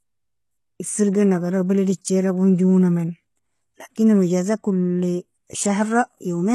irfirginagara balab ejara gon jonaman lakin eron ijaza koli shahra youmenga